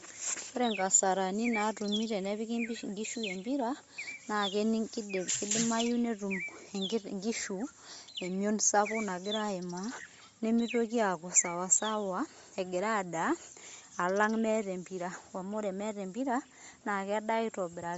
ore nkasarani naatui tenepiki nkishu empira, naa kidimayu, netum inkishu eion sapuk nagira aimaa, nemeitoki aaku sawasawa egira adaa alang' meeta empira, amu ore meeta empira naa kedaa aitobiraki,